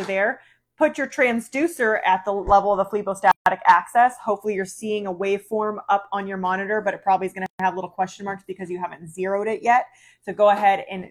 there. Put your transducer at the level of the phlebostatic axis. Hopefully you're seeing a waveform up on your monitor, but it probably is gonna have little question marks because you haven't zeroed it yet. So go ahead and